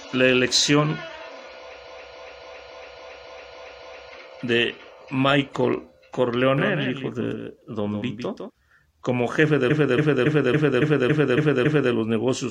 La elección de Michael Corleone, el hijo de Don Vito, como jefe de los negocios